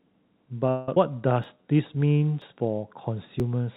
but what does this means for consumers